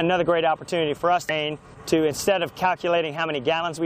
another great opportunity for us to train to, instead of calculating how many gallons we